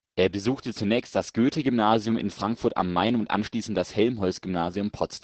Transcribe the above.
Er besuchte zunächst das Goethe-Gymnasium in Frankfurt am Main und anschließend das Helmholtz-Gymnasium Potsdam.